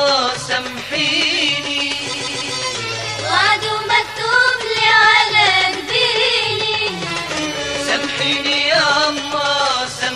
سامحيني وعد مكتوب لي على قبيلي سامحيني يا الله